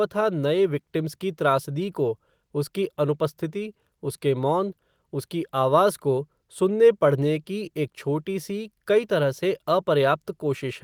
सर्वथा नये विक्टिम्स की त्रासदी को, उसकी अनुपस्थिति, उसके मौन, उसकी आवाज़ को, सुनने पढ़ने की एक छोटी सी, कई तरह से, अपर्याप्त कोशिश